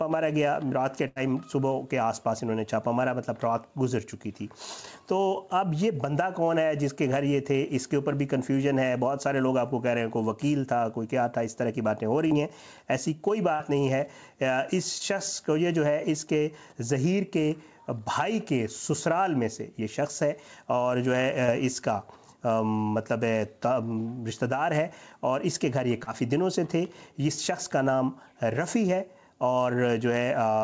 मारा गया रात के टाइम सुबह के आसपास इन्होंने छापा मारा मतलब रात गुजर चुकी थी तो अब ये बंदा कौन है जिसके घर ये थे इसके ऊपर भी कन्फ्यूजन है बहुत सारे लोग आपको कह रहे हैं कोई वकील था कोई क्या था इस तरह की बातें हो रही हैं ऐसी कोई बात नहीं है इस शख्स को ये जो है इसके जहीर के भाई के ससुराल में से ये शख्स है और जो है इसका मतलब रिश्तेदार है और इसके घर ये काफ़ी दिनों से थे इस शख्स का नाम रफ़ी है और जो है